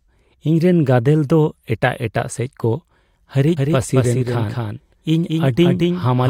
ᱤᱧᱨᱮᱱ ᱜᱟᱫᱮᱞ ᱫᱚ ᱮᱴᱟᱜ ᱮᱴᱟᱜ ᱥᱮᱪᱠᱚ ᱦᱟᱹᱨᱤᱡ ᱯᱟᱹᱥᱤᱨᱮᱱ ᱠᱦᱟᱱ ᱤᱧ ᱟᱹᱰᱤ ᱦᱟᱢᱟᱞᱤᱧ